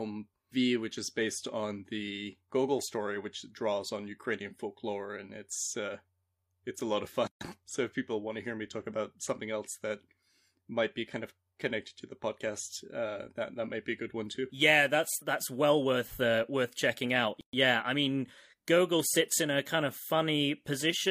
film Viy, which is based on the Gogol story, which draws on Ukrainian folklore, and it's uh, it's a lot of fun. So if people want to hear me talk about something else that might be kind of connected to the podcast, uh, that that might be a good one too. Yeah, that's that's well worth uh, worth checking out. Yeah, I mean, Gogol sits in a kind of funny position